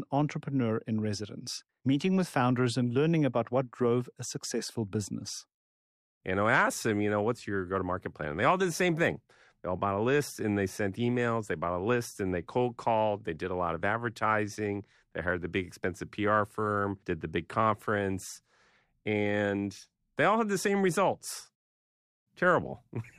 entrepreneur in residence, meeting with founders and learning about what drove a successful business. And I asked them, you know, what's your go to market plan? And they all did the same thing. They all bought a list and they sent emails. They bought a list and they cold called. They did a lot of advertising. They hired the big expensive PR firm, did the big conference, and they all had the same results. Terrible.